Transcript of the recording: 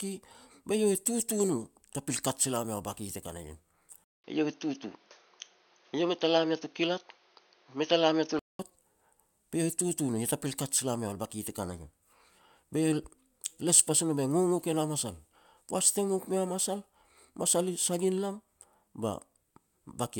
be iau e tutu no, ta pil kat sila meau a bake te ka na ien. Eiau e tutu, iau mei ta la mea tu kilat, mei ta la mea tu lahot, be iau e tutu no yah ta pil kat sila meau a bake te ka na ien. Be les pas e nam be ngongok e na masal, poaj te ngok meiau a masal, masal i sagin lam ba bake